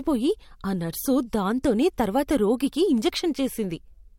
మర్చిపోయి ఆ నర్సు దాంతోనే తర్వాత రోగికి ఇంజెక్షన్ చేసింది.